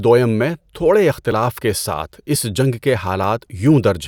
دؤم میں تھوڑے اختلاف کے ساتھ اِس جنگ کے حالات یوں درج